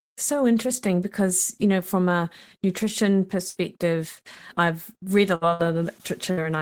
so interesting because you know from a nutrition perspective i've read a lot of literature and